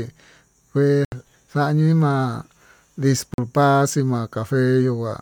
kuex xañii ma'a ndiprufaxí ma'a café yuu kuá,